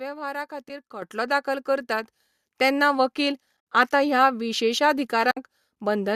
गैरवेव्हारा खातीर खटलो दाखल करतात तेन्ना वकील आतां ह्या विशेषाधिकाराक